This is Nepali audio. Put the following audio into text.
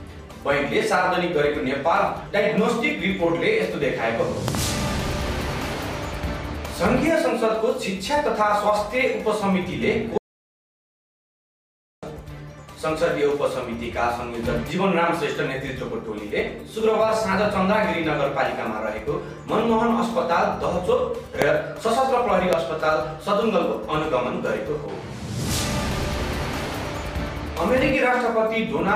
बैङ्कले सार्वजनिक गरेको नेपाल डायग्नोस्टिक रिपोर्टले यस्तो देखाएको हो सङ्घीय संसदको शिक्षा तथा स्वास्थ्य उपसमितिले छ संसदीय उपसमितिका संयोजक जीवनराम श्रेष्ठ नेतृत्वको टोलीले शुक्रबार साँझ चन्द्रागिरी नगरपालिकामा रहेको मनमोहन अस्पताल दहचोक र सशस्त्र प्रहरी अस्पताल सदुङ्गलको अनुगमन गरेको हो अमेरिकी राष्ट्रपति डोनाल्ड